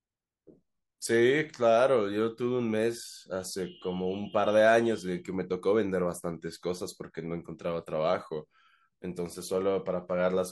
Sí, claro, yo tuve un mes hace como un par de años de que me tocó vender bastantes cosas porque no encontraba trabajo. Entonces, solo para pagar las